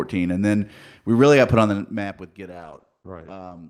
and then we really got put on the map with Get Out. Right. Um,